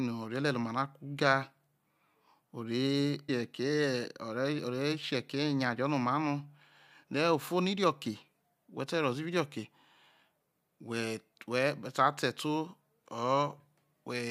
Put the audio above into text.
yi ere lelel oma na kru ga o̠re̠ sio eghe̠re̠ ke̠ o̠ re̠ sio̠ eghe̠re̠ke̠ eyao jo̠ ni oma no then ufo no̠ inoke whe te nowo ze evao inoke whe̠ te̠ whe sai ta eto or whe̠te̠